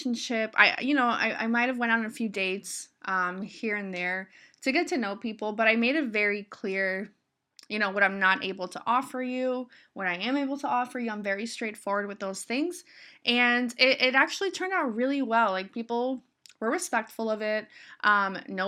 relationship. I, you know, I, I might have went on a few dates um, here and there to get to know people, but I made it very clear, you know, what I'm not able to offer you, what I am able to offer you. I'm very straightforward with those things. And it, it actually turned out really well. Like, people were respectful of it. Um,